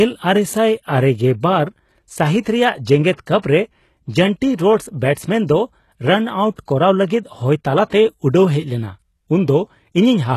᱑᱙᱙᱒ ᱥᱟᱹᱦᱤᱛ ᱨᱮᱭᱟᱜ ᱡᱮᱜᱮᱫ ᱠᱟᱯᱨᱮ ᱡᱚᱱᱴᱤ ᱨᱳᱰᱥ ᱵᱮᱴᱥᱢᱮᱱ ᱫᱚ ᱨᱟᱱᱼᱟᱣᱩᱴ ᱠᱚᱨᱟᱣ ᱞᱟᱹᱜᱤᱫ ᱦᱚᱭ ᱛᱟᱞᱟᱛᱮ ᱩᱰᱟᱹᱣ ᱦᱮᱡ ᱞᱮᱱᱟ ᱩᱱᱫᱚ ᱤᱧᱤᱧ